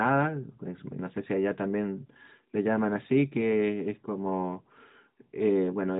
es- no sé si allá también le llaman así, que es como, eh, bueno,